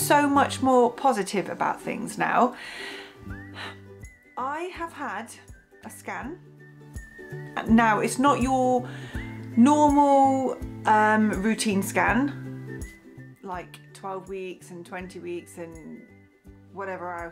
so much more positive about things now. I have had a scan. Now, it's not your normal um, routine scan, like 12 weeks and 20 weeks and whatever else